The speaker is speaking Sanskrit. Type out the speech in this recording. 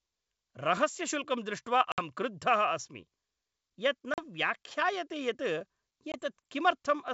रहस्यशुल्कं दृष्ट्वा अहं क्रुद्धः अस्मि, यत् न व्याख्यायते यत् एतत् किमर्थम्